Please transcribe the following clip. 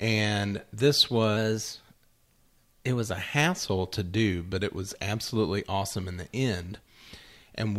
and this was it was a hassle to do, but it was absolutely awesome in the end. And